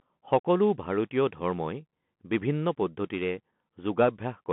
সকলো ভাৰতীয় ধৰ্মই বিভিন্ন পদ্ধতিৰে যোগাভ্যাস